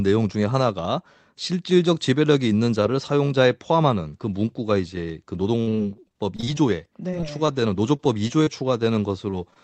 내용 중에 하나가 실질적 지배력이 있는 자를 사용자에 포함하는 그 문구가 이제 그 노동법 2조에 네. 추가되는 노조법 2조에 추가되는 것으로